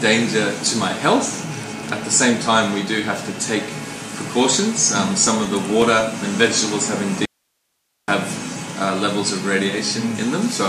danger to my health. At the same time, we do have to take precautions. Um, some of the water and vegetables have been have uh, levels of radiation in them, so